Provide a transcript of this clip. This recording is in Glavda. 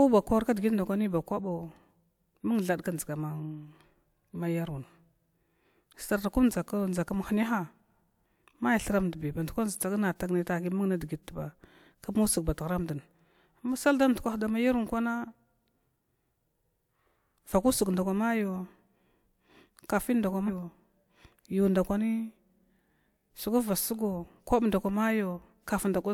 Kobakwar kdgit ndakwani ba kwabo mung thada kdʒanmayarwun, sarta kwandʒa km hinyaha may thurambi band kwana tagnai taki kmusg badhuramda samdal ndukwah da yarwan kwana, vaka usg ndakwa mayo kafin ndakwa mayo yu nda kwani sugwavbadsugo kwab nda kwamaya